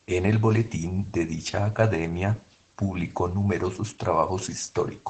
En el boletín de dicha Academia publicó numerosos trabajos históricos.